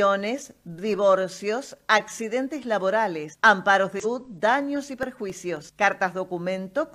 Divorcios, Accidentes Laborales, Amparos de Salud, Daños y Perjuicios, Cartas Documento,